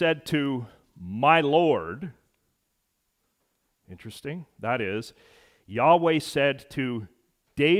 said to my Lord, interesting, that is, Yahweh said to